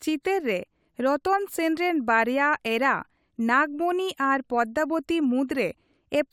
ᱪᱤᱛᱚᱨ ᱨᱮ ᱨᱚᱛᱚᱱ ᱥᱮᱱ ᱨᱮᱱ ᱵᱟᱨᱭᱟ ᱮᱨᱟ, ᱱᱟᱜᱽᱢᱚᱛᱤ ᱟᱨ ᱯᱚᱫᱽᱟᱵᱚᱛᱤ ᱢᱩᱫᱽᱨᱮ